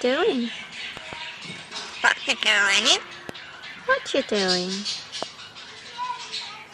doing? What you doing? What you doing?